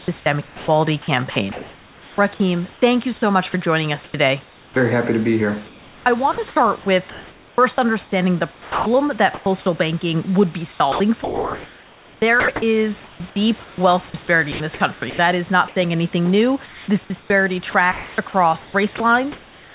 systemic equality campaign. Rakim, thank you so much for joining us today. Very happy to be here. I want to start with first understanding the problem that postal banking would be solving for. There is deep wealth disparity in this country. That is not saying anything new. This disparity tracks across race lines.